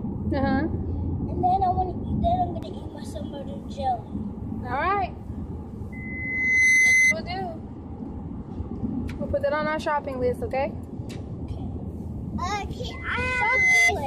Uh huh. And then I want to eat. Then I'm gonna eat my summer jelly. All right. That's what we'll do. We'll put that on our shopping list, okay? Okay. Okay. I have shopping